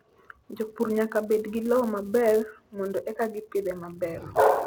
Jopur nyaka bed gi lowo maber mondo eka gipidhe maber.